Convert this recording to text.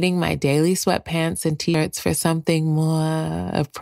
my daily sweatpants and t shirts for something more